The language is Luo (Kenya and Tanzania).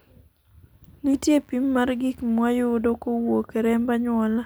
nitie pim mar gik mwayudo kowuok e remb anyuola